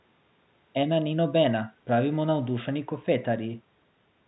Ena ni nobena, pravimo navdušeni kofetarji.